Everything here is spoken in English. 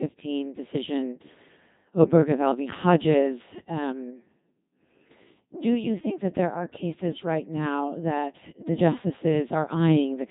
2015 decision, Obergefell v. Hodges. Um, do you think that there are cases right now that the justices are eyeing, the